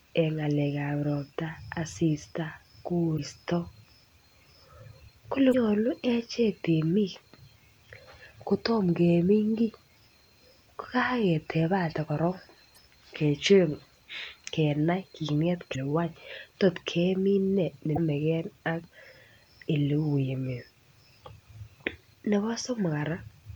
en ngalekab ropta asista koristo kole konyolu echek temik kotomo kemin kii ko kaketepate korong kecheng kenai kinetgee kele want tot kemin nee nenomegee ak eleu emet nebo somok koraa